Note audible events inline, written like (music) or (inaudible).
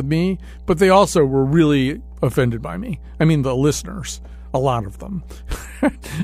me, but they also were really offended by me. I mean, the listeners a lot of them. (laughs)